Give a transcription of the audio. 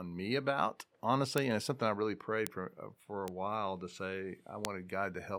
me about, honestly, and it's something I really prayed for uh, for a while to say I wanted God to help